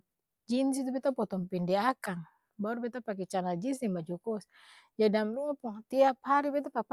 jins itu beta potong pende akang, baru beta pake calan jins deng baju kos, jadi dam ruma pung tiap hari beta papake